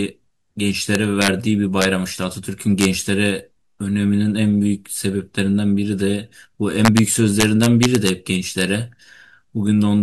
gençlere verdiği bir bayram işte. Atatürk'ün gençlere öneminin en büyük sebeplerinden biri de bu en büyük sözlerinden biri de hep gençlere. Bugün de